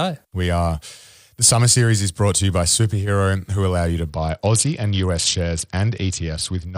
We are. The summer series is brought to you by Superhero, who allow you to buy Aussie and US shares and ETFs with